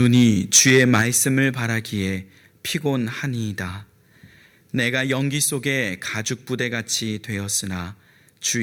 눈이 주의 말씀을 바라기에 피곤하니이다. 내가 연기 속에 가죽 부대 같이 되었으나